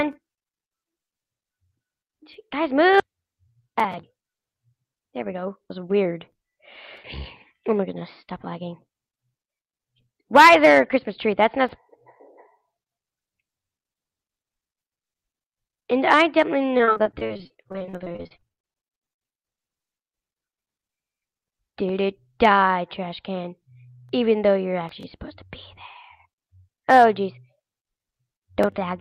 one. Guys, move. Ag. There we go. That was weird. oh my goodness, stop lagging. Why is there a Christmas tree? That's not... And I definitely know that there's... Wait, no, there is. Did it die, trash can? Even though you're actually supposed to be there. Oh, jeez. Don't wag,